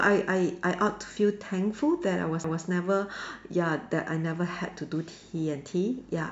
I I I ought to feel thankful that I was never ya that I never had to do D&T ya